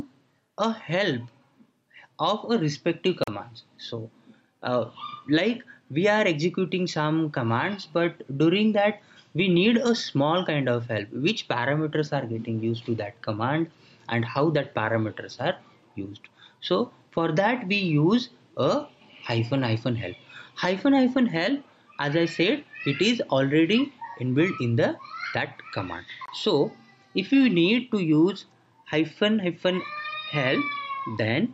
a help of a respective commands so uh, like we are executing some commands but during that we need a small kind of help which parameters are getting used to that command and how that parameters are used so for that we use a hyphen hyphen help hyphen hyphen help as i said it is already inbuilt in the that command so if you need to use hyphen hyphen help then